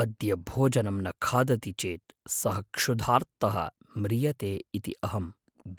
अद्य भोजनं न खादति चेत् सः क्षुधार्तः म्रियते इति अहं